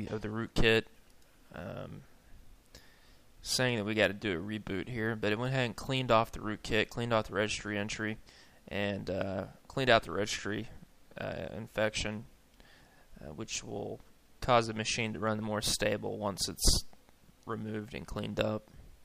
of the rootkit. Um, saying that we got to do a reboot here, but it went ahead and cleaned off the rootkit, cleaned off the registry entry, and uh, cleaned out the registry uh, infection, uh, which will cause the machine to run more stable once it's removed and cleaned up.